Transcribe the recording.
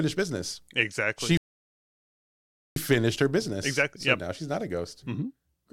unfinished business. Exactly. She finished her business. Exactly. So yep. now she's not a ghost. Mm-hmm.